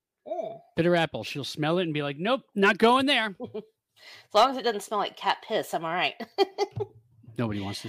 Bitter apple. She'll smell it and be like, nope, not going there. as long as it doesn't smell like cat piss, I'm all right. Nobody wants to